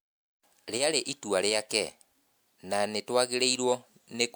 Rĩrarĩ itua rĩake, na nĩ twagĩrĩirũo